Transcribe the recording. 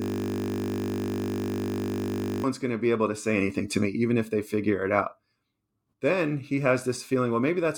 one's going to be able to say anything to me even if they figure it out then he has this feeling well maybe that's